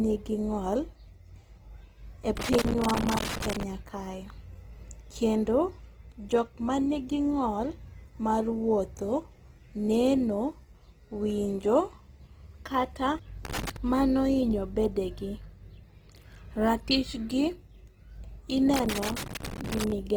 nigi ng'ol e piny wa mar Kenya kae. Kendo, jok manigi ng'ol mar wuotho, neno, winjo, kata mano hinyo bede gi. Ratich gi ineno gi migaw